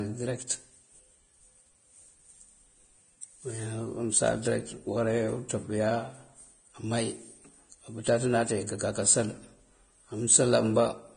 direkët. Mëëya mëënsal direkët, uhora uwí unţëëpëwí aawúumay apëţaţ náanţee këënkáanka sël. Amëësël amba,